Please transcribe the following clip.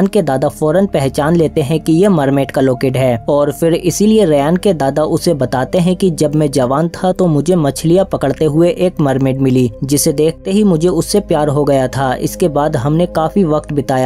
के दादा फौरन पहचान लेते हैं कि ये मरमेट का लॉकेट है और फिर इसीलिए रयान के दादा उसे बताते हैं कि जब मैं जवान था तो मुझे मछलियाँ पकड़ते हुए एक मरमेड मिली जिसे देखते ही मुझे उससे प्यार हो गया था इसके बाद हमने काफी वक्त बिताया